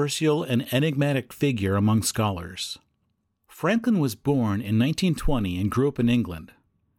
and enigmatic figure among scholars. Franklin was born in 1920 and grew up in England.